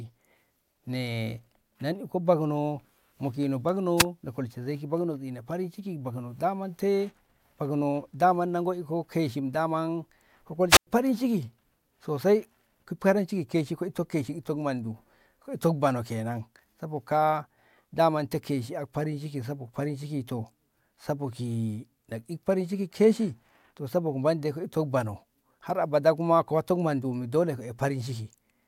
nei iko bakno mokino bakno na ishe farinciki bakno daman te bakno daman ka iko keshi daman ka kolshe farinciki sosai ka farinciki keshinko ittat mondu ka ittat bono kenan saboda kaa'a daman ita keshi iti farinciki to sabo ki na ka i farinciki keshi to saboda monde ko ittat bono to sabo ki kaa'a manko itat bono kuma dole ki koli farinciki